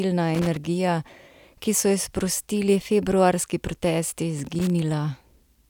silna energija, ki so jo sprostili februarski protesti, izginila?